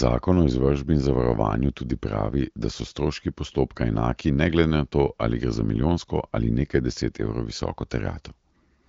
Zakon o izvršbi in zavarovanju tudi pravi, da so stroški postopka enaki ne glede na to, ali gre za milijonsko ali nekaj deset evrov visoko terjatev.